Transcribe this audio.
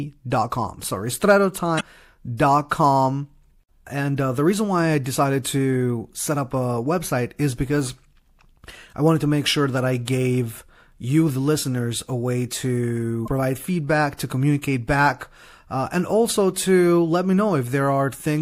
E dot com. dot com. And uh, the reason why I decided to set up a website is because I wanted to make sure that I gave you, the listeners, a way to provide feedback, to communicate back uh, and also to let me know if there are things